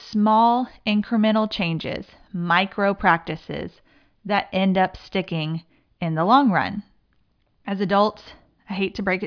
small incremental changes, micro practices that end up sticking in the long run. As adults, I hate to break